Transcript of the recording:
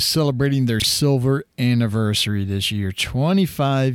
celebrating their silver anniversary this year 25